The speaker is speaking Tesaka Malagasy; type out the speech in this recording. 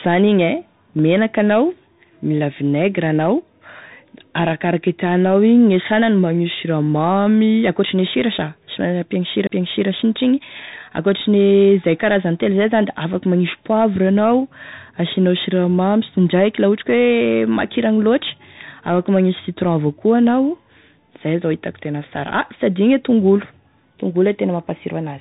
zany igny e menaky anao mila vinaigre anao arakaraky e tianao igny gne sanany magnisy siramamy ankoatriny e sira sa apiagny sira signitry igny ankoatry ne izay karazany telo zay zany da afaky magnisy poivre anao asianao siramamy sindraiky laha ohatry ka hoe makiragny loatry afaky magnisy citron avao koa anao izay zao hitako tena sara ah sy adigno e tongolo tongolo e tena mampasiro an'azy.